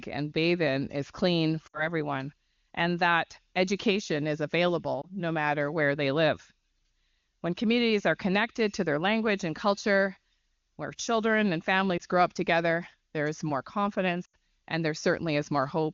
and bathe in is clean for everyone, and that education is available no matter where they live. When communities are connected to their language and culture, where children and families grow up together, there is more confidence, and there certainly is more hope,